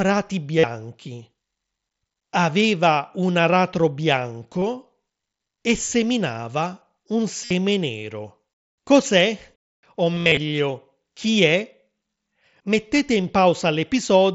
prati bianchi, aveva un aratro bianco e seminava un seme nero. Cos'è? O meglio, chi è? Mettete in pausa l'episodio